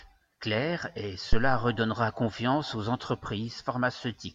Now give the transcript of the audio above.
clair et cela redonnera confiance aux entreprises pharmaceutiques.